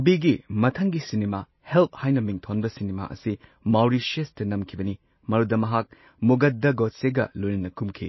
ꯕꯣꯕꯤꯒꯤ ꯃꯊꯪꯒꯤ cinema, help ꯍꯥꯏꯅ ꯃꯤꯡꯊꯣꯟꯕ ꯁꯤꯅꯦꯃꯥ ꯑꯁꯤ ꯃꯥꯎꯔꯤꯁꯤꯌꯁꯇ ꯅꯝꯈꯤꯕꯅꯤ꯫ ꯃꯗꯨꯗ ꯃꯍꯥꯛ ꯃꯨꯒꯙꯥ ꯒꯣꯗꯁꯦꯒ ꯂꯣꯏꯅꯅ ꯀꯨꯝꯈꯤ꯫